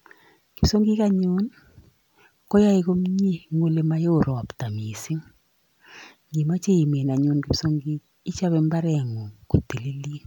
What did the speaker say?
kipsiongiik anyuun ii koyae komyei en ole mawoo roptaa missing ingimachei imiin anyuun psiongik ichape mbaret ngung kotililit